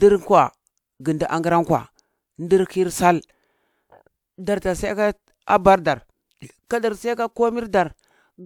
dirn kwa angiram kwa angira sal darta siyaka abahr dar kadar siyaka komiv dar